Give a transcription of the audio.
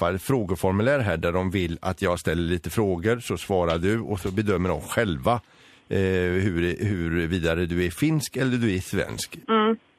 fall frågeformulär här där de vill att jag ställer lite frågor, så svarar du och så bedömer de själva hur, hur vidare du är finsk eller du är svensk. Mm